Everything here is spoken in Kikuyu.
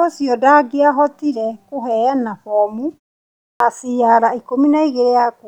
ũcio ndangĩahotire kũheana bomu CR12 ya